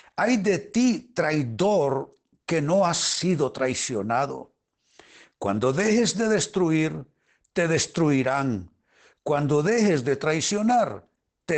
hay de ti, traidor, que no has sido traicionado. Cuando dejes de destruir, te destruirán. Cuando dejes de traicionar, te